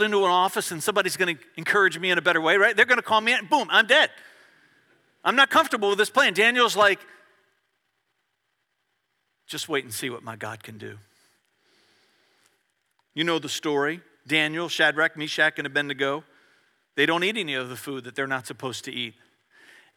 into an office and somebody's going to encourage me in a better way, right? They're going to call me and boom, I'm dead. I'm not comfortable with this plan. Daniel's like, just wait and see what my God can do. You know the story Daniel, Shadrach, Meshach, and Abednego. They don't eat any of the food that they're not supposed to eat.